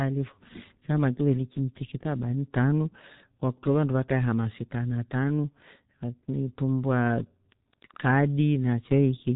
fo chama kiveeli kimtiki taba ntanu kwakutro vandu vakaehamasika na tanu lakin itrumbuaaa kadi na choiki